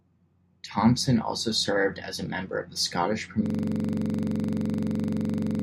Thompson also served as a member of the Scottish Premier